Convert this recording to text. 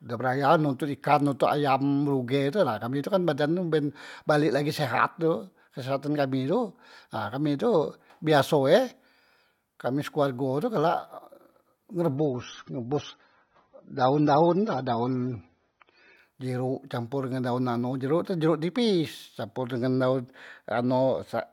dem berayau notot ikan notot ayam bruge tu nah, kami tu kan badan tu mben balek lagi sehat, kesehatan kami tu ha kami tu biaso e kami sekluargo tu galak ngerebos, ngrebos daon- daon tu la daon jerok campor dengan daon anu, jerok tu jerok nipis campor dengan daon anu